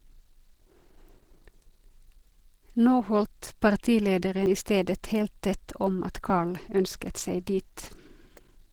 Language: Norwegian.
- Nå holdt partilederen i stedet helt tett om at Carl ønsket seg dit.